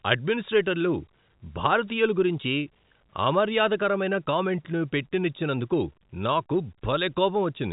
అడ్మినిస్ట్రేటర్లు భారతీయుల గురించి అమర్యాదకరమైన కామెంట్లు పెట్టనిచ్చినందుకు నాకు భలే కోపమొచ్చింది.